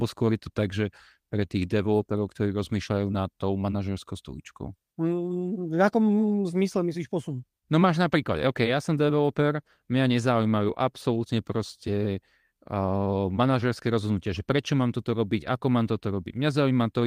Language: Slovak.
skôr je to tak, že pre tých developerov, ktorí rozmýšľajú nad tou manažerskou stoličkou? Mm, v akom zmysle myslíš posun? No máš napríklad, OK, ja som developer, mňa nezaujímajú absolútne proste uh, manažerské rozhodnutia, že prečo mám toto robiť, ako mám toto robiť. Mňa zaujíma to